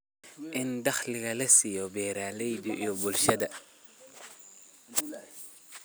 In dakhliga la siiyo beeralayda iyo bulshada.